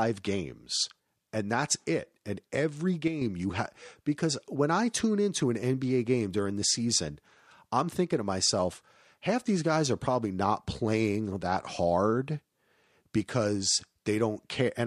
games and that's it, and every game you have, because when I tune into an NBA game during the season, I'm thinking to myself, half these guys are probably not playing that hard because they don't care. And